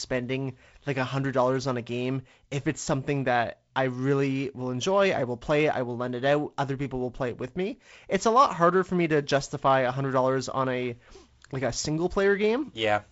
spending like $100 on a game if it's something that I really will enjoy. I will play it. I will lend it out. Other people will play it with me. It's a lot harder for me to justify $100 on a like a single player game. Yeah